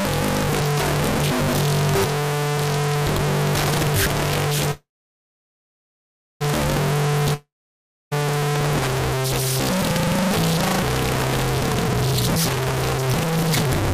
mother ocean I've heard you call I wanted to sail upon your waters Since I was three feet tall